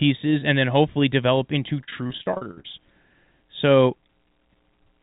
pieces and then hopefully develop into true starters. So